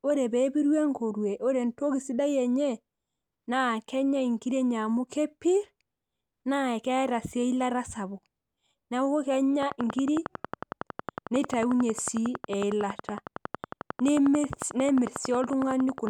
ore pee epiru enkurue ore entoki sidai enye. naa kenyae nkiri enye amu kepir, naa keeta sii eilata sapuk. neeku kenya nkiri, nitayunye sii eilata. nemir sii oltungani kuna